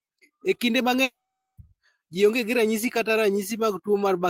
Ekinde mang'eny, ji onge gi ranyisi kata ranyisi mag tuo mar